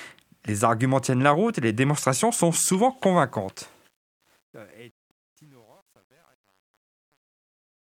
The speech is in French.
Les arguments tiennent la route et les démonstrations sont souvent convaincantes. Euh, et Tino Horror s'avère être un, compagnon